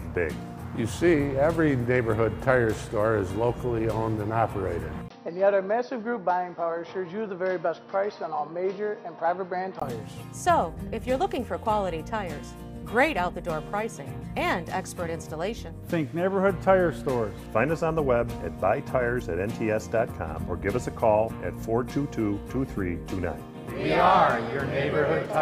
big. You see, every neighborhood tire store is locally owned and operated. And yet our massive group buying power assures you the very best price on all major and private brand tires. So, if you're looking for quality tires, great out-the-door pricing, and expert installation. Think neighborhood tire stores. Find us on the web at buytires at nts.com or give us a call at 422-2329. We are your neighborhood